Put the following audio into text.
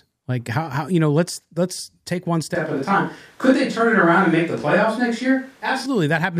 Like how, how you know, let's let's take one step at a time. Could they turn it around and make the playoffs next year? Absolutely, that happens